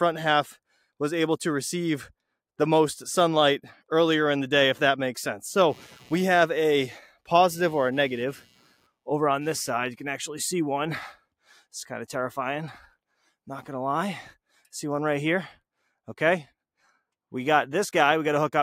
front half was able to receive the most sunlight earlier in the day if that makes sense so we have a positive or a negative over on this side, you can actually see one. It's kind of terrifying, not gonna lie. See one right here, okay? We got this guy we gotta hook up